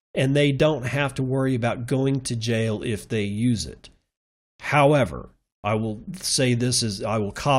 and they don't have to worry about going to jail if they use it. However, I will say this is I will